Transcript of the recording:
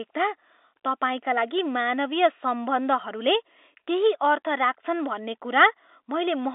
देख्ता, तपाईँका लागि मानवीय सम्बन्धहरूले केही अर्थ राख्छन् भन्ने कुरा मैले